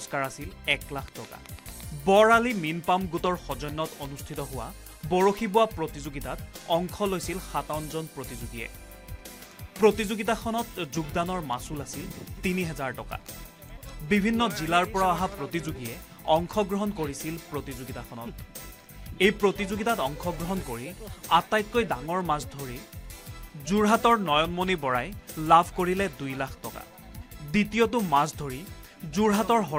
পুৰস্কাৰ আছিল এক লাখ টকা বৰ আলি মীন মীনপাম গোটৰ সজন্যত অনুষ্ঠিত হোৱা বৰশী বোৱা প্ৰতিযোগিতাত অংশ লৈছিল সাতাৱন্নজন প্ৰতিযোগীয়ে প্ৰতিযোগিতাখনত যোগদানৰ মাচুল আছিল তিনি হেজাৰ টকা বিভিন্ন জিলাৰ পৰা অহা প্ৰতিযোগীয়ে অংশগ্ৰহণ কৰিছিল প্ৰতিযোগিতাখনত এই প্ৰতিযোগিতাত অংশগ্ৰহণ কৰি আটাইতকৈ ডাঙৰ মাছ ধৰি যোৰহাটৰ নয়নমণি বৰাই লাভ কৰিলে দুই লাখ টকা দ্বিতীয়টো মাছ ধৰি যোৰহাটৰ